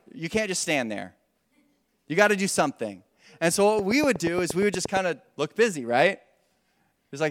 you can't just stand there, you got to do something. And so what we would do is we would just kind of look busy, right? It's like,